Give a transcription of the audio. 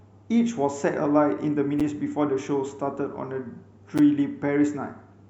each was set alight in the minutes before the show started on a drily Paris night